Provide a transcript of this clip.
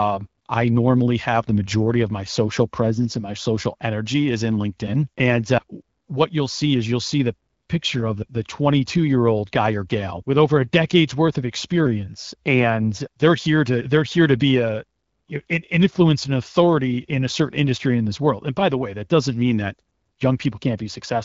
um, I normally have the majority of my social presence and my social energy is in LinkedIn. And uh, what you'll see is you'll see the picture of the 22 year old guy or gal with over a decade's worth of experience, and they're here to they're here to be a an influence and authority in a certain industry in this world. And by the way, that doesn't mean that young people can't be successful.